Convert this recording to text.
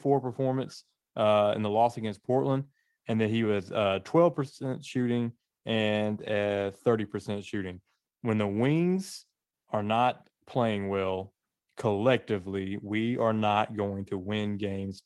four performance uh, in the loss against Portland, and then he was uh, 12% shooting and uh, 30% shooting. When the wings are not playing well collectively, we are not going to win games,